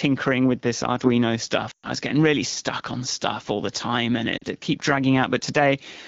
tinkering with this Arduino stuff, I was getting really stuck on stuff all the time, and it keep dragging out. But today,